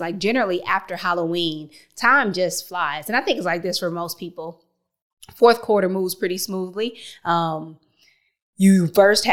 like generally after Halloween, time just flies. And I think it's like this for most people. Fourth quarter moves pretty smoothly. Um, you first